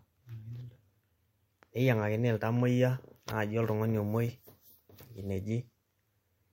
neyiang'akini iltamoyia naaji oltung'ani omoi inkineji,